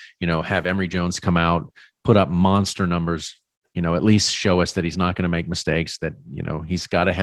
you know, have Emory Jones come out, put up monster numbers, you know, at least show us that he's not going to make mistakes, that, you know, he's got a head